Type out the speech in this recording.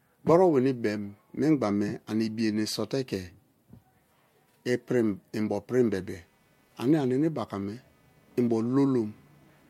gboru̠ weni̠ be-em bingba me ani ibiene so te ke ipi̠ri̠m. inbo prim bebe-e ane ana-onebakame inbo lolom.